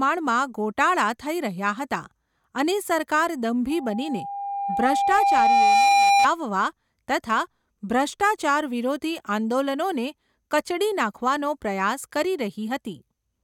પ્રમાણમાં ગોટાળા થઈ રહ્યા હતા, અને સરકાર દંભી બનીને ભ્રષ્ટાચારીઓને બચાવવા, તથા ભ્રષ્ટાચાર વિરોધી આંદોલનોને કચડી નાખવાનો પ્રયાસ કરી રહી હતી.